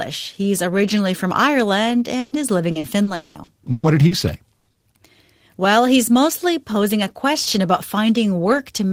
He's originally from Ireland and is living in Finland now. What did he say? Well, he's mostly posing a question about finding work to